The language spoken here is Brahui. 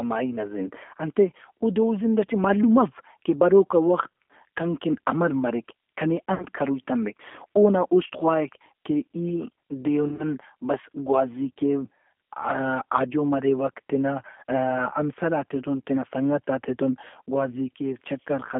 سمائی نا زند۔ انتئے اودے او زند ئٹے معلوم اف کہ بروکا وخت کن کن امر مریک۔ کنے کروئی تمک۔ اونا اُست خواہک کہ ای دے و نن بس گوازی کیو، آجو مریوک تینا ہمسراتے تون، تینا سنگتاتے تون گوازی کیو، چکر